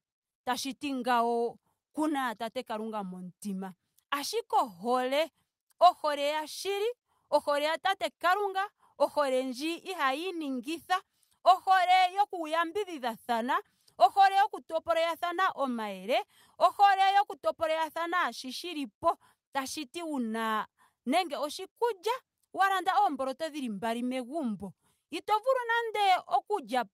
tashiti ngawo kuna tate kalunga momutima. Ashike ohole. ohole yashili. ohole ya tate kalunga. ohole ndji ihaayi ningitha. ohole yoku yambidhithathana. ohole yoku topolelathana omayele. ohole yoku topolelathana shoka shilipo. tashiti una nando oshikulya. wa landa oomboloto dhili mbali megumbo. ito vulu nande. ito vulu nando oku lya po